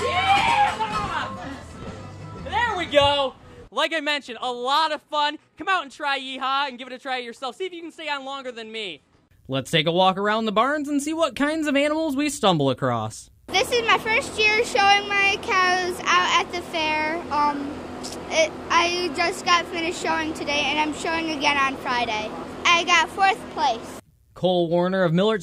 Like I mentioned, a lot of fun. Come out and try Yeehaw and give it a try yourself. See if you can stay on longer than me. Let's take a walk around the barns and see what kinds of animals we stumble across. This is my first year showing my cows out at the fair. Um, it, I just got finished showing today, and I'm showing again on Friday. I got fourth place. Cole Warner of Millerton,